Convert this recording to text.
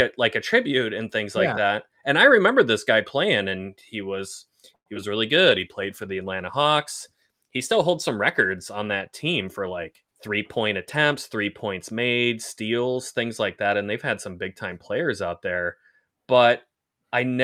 a, like a tribute and things like yeah. that. And I remember this guy playing and he was, he was really good. He played for the Atlanta Hawks he still holds some records on that team for like three point attempts, three points made, steals, things like that. And they've had some big time players out there. But I